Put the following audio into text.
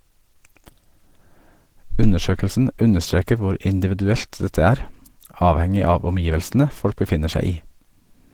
- Undersøkelsen understreker hvor individuelt dette er, avhengig av omgivelsene folk befinner seg i.